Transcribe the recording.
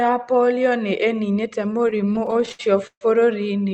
ya polio nĩ ĩninĩte mũrimũ ũcio bũrũri-inĩ